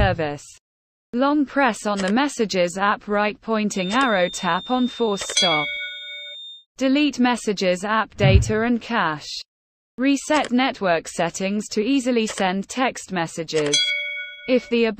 service. Long press on the Messages app right pointing arrow tap on force stop. Delete Messages app data and cache. Reset network settings to easily send text messages. If the